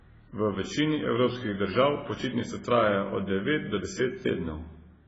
V večini evropskih držav počitnice trajajo od devet do deset tednov.